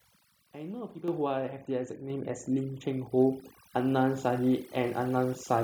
I know people who are have the exact name as Lim Cheng Hoe Adnan Saidi and Adnan Saidi